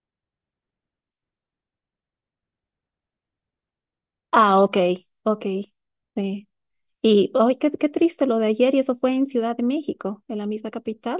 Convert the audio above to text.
Ah, ok, ok, sí. Y hoy, qué, qué triste lo de ayer, ¿y eso fue en Ciudad de México, en la misma capital,